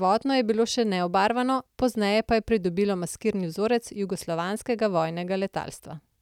Prvotno je bilo še neobarvano, pozneje pa je pridobilo maskirni vzorec jugoslovanskega vojnega letalstva.